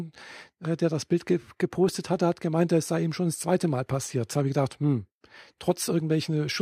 äh, der das Bild ge gepostet hatte, hat gemeint, es sei ihm schon das zweite Mal passiert. Da habe ich gedacht, hm, trotz irgendwelchen